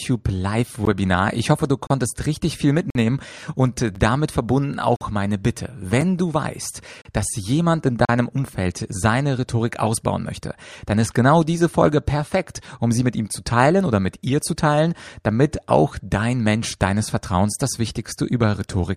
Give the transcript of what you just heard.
Live Webinar. Ich hoffe, du konntest richtig viel mitnehmen und damit verbunden auch meine Bitte. Wenn du weißt, dass jemand in deinem Umfeld seine Rhetorik ausbauen möchte, dann ist genau diese Folge perfekt, um sie mit ihm zu teilen oder mit ihr zu teilen, damit auch dein Mensch deines Vertrauens das Wichtigste über Rhetorik